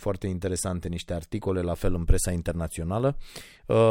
foarte interesante, niște articole la fel în presa internațională uh,